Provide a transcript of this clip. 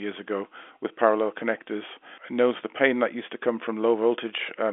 years ago with parallel connectors knows the pain that used to come from low voltage um,